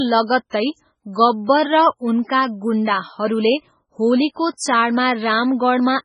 लगत्तै, गब्बर र उनका गुन्डाहरूले होलीको चाडमा रामगढमा